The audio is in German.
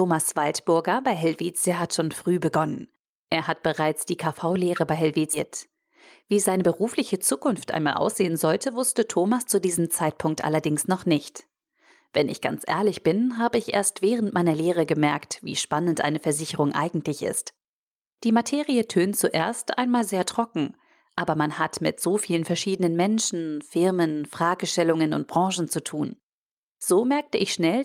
Thomas Waldburger bei Helvetia hat schon früh begonnen. Er hat bereits die KV-Lehre bei Helvetia absolviert. Wie seine berufliche Zukunft einmal aussehen sollte, wusste Thomas zu diesem Zeitpunkt allerdings noch nicht. Wenn ich ganz ehrlich bin, habe ich erst während meiner Lehre gemerkt, wie spannend eine Versicherung eigentlich ist. Die Materie tönt zuerst einmal sehr trocken, aber man hat mit so vielen verschiedenen Menschen, Firmen, Fragestellungen und Branchen zu tun. So merkte ich schnell,